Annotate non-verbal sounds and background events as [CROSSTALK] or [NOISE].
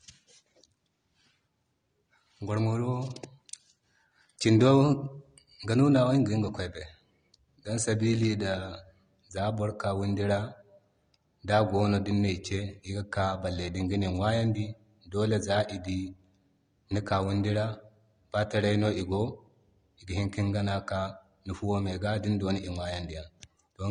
[NOISE] Gwarŋo wo kindo gi kebe ŋgey ga ŋgey koyo bay. Don sabili da za boro ka wundi ra da gwarŋo di ni na kee iga ka. Balle di nigani ŋwayandi dole za i di nika wundi ra ba taray no igo iga hini kin gana ni fuuwo me ga dindoni i ŋwayandi yan. To